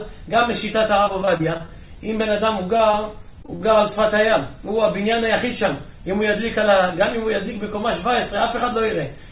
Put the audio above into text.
גם בשיטת הרב עובדיה, אם בן אדם הוא גר, הוא גר על שפת הים, הוא הבניין היחיד שם. אם הוא ידליק על ה... גם אם הוא ידליק בקומה 17, אף אחד לא יראה.